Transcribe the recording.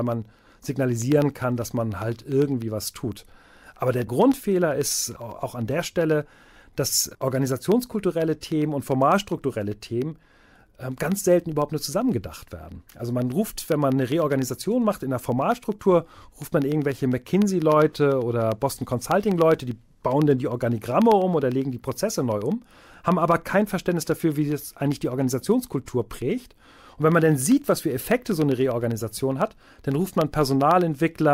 man signalisieren kann, dass man halt irgendwie was tut. Aber der Grundfehler ist auch an der Stelle, dass organisationskulturelle Themen und formalstrukturelle Themen ähm, ganz selten überhaupt nur zusammengedacht werden. Also man ruft, wenn man eine Reorganisation macht in der Formalstruktur, ruft man irgendwelche McKinsey-Leute oder Boston Consulting-Leute, die bauen dann die Organigramme um oder legen die Prozesse neu um, haben aber kein Verständnis dafür, wie das eigentlich die Organisationskultur prägt und wenn man dann sieht, was für Effekte so eine Reorganisation hat, dann ruft man Personalentwickler